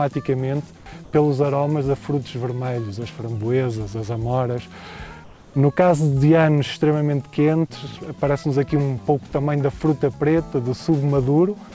aromaticamente pelos aromas a frutos vermelhos, as framboesas, as amoras, no caso de anos extremamente quentes, aparece-nos aqui um pouco também da fruta preta, do submaduro,